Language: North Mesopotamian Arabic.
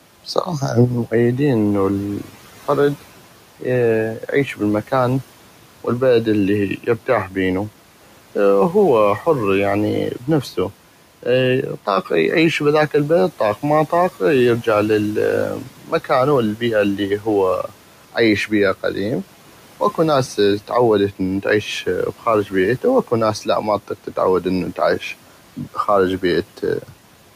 بصراحة انا من الموئيدين الفرد يعيش بل المكان والبلد الي يرتاح بينو وهو حر يعني بنفسو طاق يعيش بهذاك البلد طاق ما طاق يرجع للمكان والبيئة الي هو عيش بيها قديم واكو ناس تعودت تعيش بخارج بيئتها واكو لا ما اطيق تتعود تعيش خارج بيئة